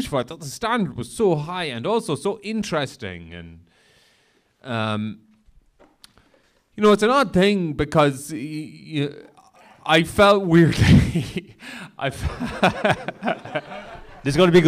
I thought the standard was so high and also so interesting and um, you know, it's an odd thing because I felt weirdly. I this is going to be